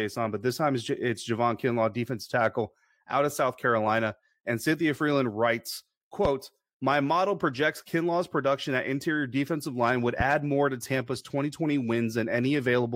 Chaisson, but this time it's, J- it's Javon Kinlaw, defense tackle out of South Carolina. And Cynthia Frelund writes, quote, my model projects Kinlaw's production at interior defensive line would add more to Tampa's 2020 wins than any available